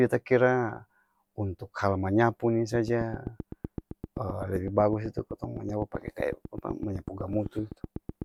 beta kira untuk hal manyapu ni saj lebih bagus itu katong menyapu pake kaya apa? Manyapu gamutu itu.